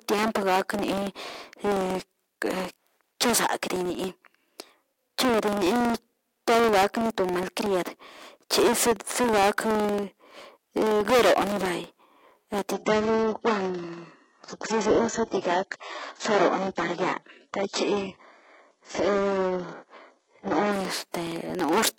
tiemp gakeni chezakkreni, chadeni tad gakni to malcriad, chedse so gakəgueroni bay ati talo sekzezizee setigak saroni par yaa daa cheyi sew no este no